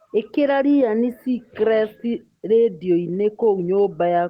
ĩkĩra ryan seacrest rĩndiũ-inĩ kũu nyũmba ya